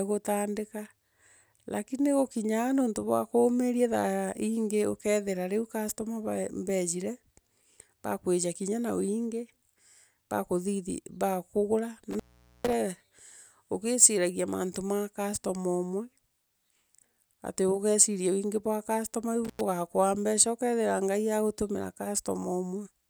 gutandika lakini okinya aa nontu bwa kuumiria thagi inge ukeethira customer ibeejire, baakuuja kinya na wiingi baakuthithica baakugura withire ugiiciragia mantu ma customer pmwe, atu ugeechiria wiingi bwa customer bwaokwa mbeca, ukethira Ngai agutumira customer omwe.